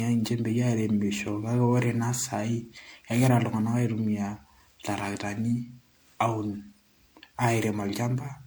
njembei aremisho kake ore naa kuna sai na kegira ltunganak aitumia iltarakitani aunishore arem olchamba